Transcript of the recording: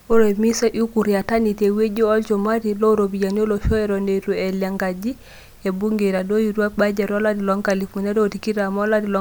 Olministai Ukur Yatani te wejii olchumati looropiyani olosho eton eitu ele enkaji e bunge eitoduaya bajet olari loonkalifuni are o tikitam o lari